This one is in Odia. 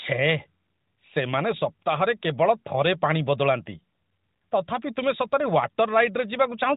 ଛେଃ, ସେମାନେ ସପ୍ତାହରେ କେବଳ ଥରେ ପାଣି ବଦଳାନ୍ତି, ତଥାପି ତୁମେ ସତରେ ୱାଟର୍ ରାଇଡ଼୍‌‌‌ରେ ଯିବାକୁ ଚାହୁଁଛ